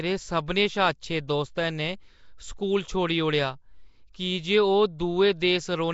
मेरे सभनें शा अच्छे दोस्तै ने स्कूल छोड़ी ओड़ेआ की जे ओह् दुए देस